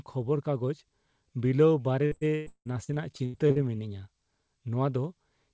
ᱠᱷᱚᱵᱚᱨ ᱠᱟᱜᱚᱡᱽ ᱵᱤᱞᱟᱹᱣ ᱵᱟᱨᱮᱛᱮ ᱱᱟᱥᱮᱱᱟᱜ ᱪᱤᱱᱛᱟᱹ ᱨᱮ ᱢᱤᱱᱟᱹᱧᱟ ᱾ ᱱᱚᱶᱟ ᱫᱚ